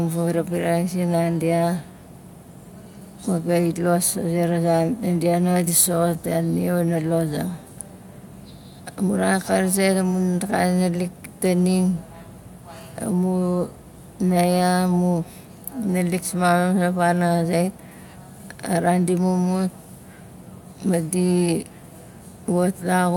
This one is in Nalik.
amu varavirai sinandia kait gai los a zera zan nandia nanga di soxot ya nia wana lozang amu ran akari zait amun kana naalik taning amu naya, mu naalik simam la a ran mumut madi wat